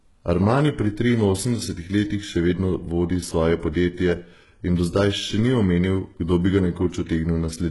Armani pri triinosemdesetih letih še vedno vodi svoje podjetje in do zdaj še ni omenil, kdo bi ga nekoč utegnil